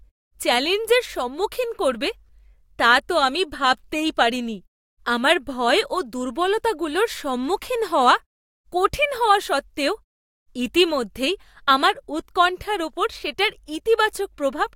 চ্যলেঞ্জের সম্মুখীন করবে তা তো আমি ভাবতেই পারিনি! আমার ভয় ও দুর্বলতাগুলোর সম্মুখীন হওয়া কঠিন হওয়া সত্ত্বেও ইতিমধ্যেই আমার উৎকণ্ঠার ওপর সেটার ইতিবাচক প্রভাব